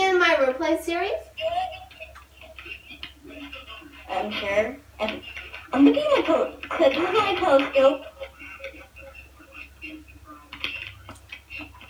in my role play series? I'm sure telescope.